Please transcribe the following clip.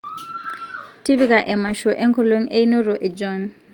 tipika emasho enkolong' einoto e john